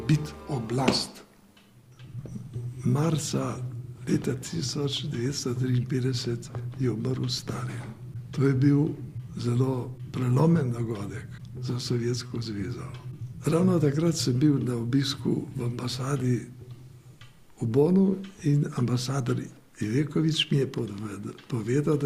biti oblast. Marca leta 1953 je umrl stari. To je bil zelo prelomen dogodek za Sovjetsko zvezo. Ravno takrat sem bil na obisku v ambasadi v Bonu in ambasadri. Ivekovič mi je povedal, da